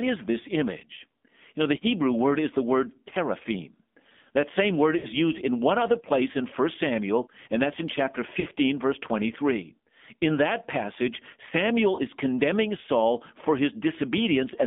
is this image? You know, the Hebrew word is the word teraphim. That same word is used in one other place in 1 Samuel, and that's in chapter 15, verse 23. In that passage, Samuel is condemning Saul for his disobedience, and